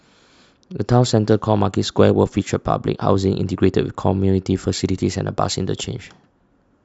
a town centre called Market Square will feature public housing integrated with community facilities and a bus interchange